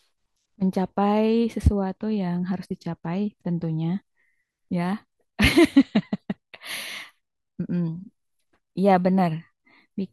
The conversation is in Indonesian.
mencapai sesuatu yang harus dicapai tentunya ya. Mm-mm. Iya benar,